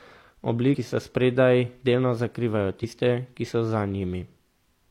Oblike, ki so spredaj, delno zakrivajo tiste, ki so za njimi.